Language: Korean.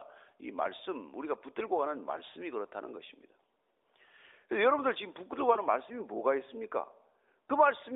이 말씀, 우리가 붙들고 가는 말씀이 그렇다는 것입니다. 그래서 여러분들 지금 붙들고 가는 말씀이 뭐가 있습니까? 그 말씀이